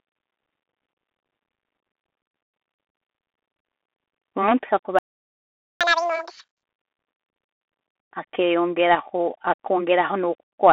Omuntu kakuba naaba ayine omugisa akeyongeraho nokukora,